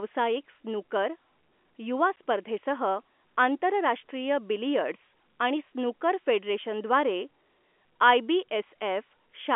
व्यावसायिक स्नूकर युवा स्पर्धेसह आंतरराष्ट्रीय बिलियर्ड्स आणि स्नूकर फेडरेशनद्वारे आयबीएसएफ